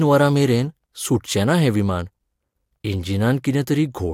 वरां मेरेन सुटचेंना हें विमान. इंजिनांत कितें तरी घोळ